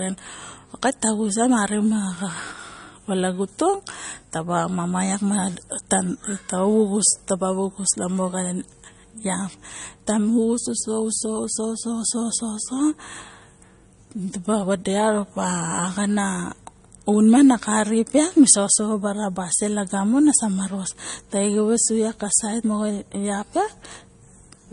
xaren ok ta vuxus yak ma valagu tung taba mama yak kava vuxus taem nu vuxus uso uso taba vade axana aun miang naka rip yak nusa osoxo bara basie lagamo nase maros taxave xasaet moxa yap yal